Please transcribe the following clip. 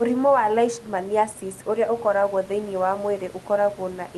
Mũrimũ wa Leishmaniasis ũrĩa ũkoragwo thĩinĩ wa mwĩrĩ ũkoragwo na